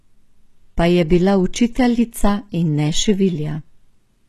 Pa je bila učiteljica, in ne šivilja.